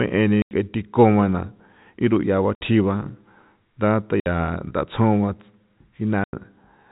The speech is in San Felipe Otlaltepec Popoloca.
mee nii nge thi kuenii irua ncha thji ba nda thja ncha ndatsjua ba jina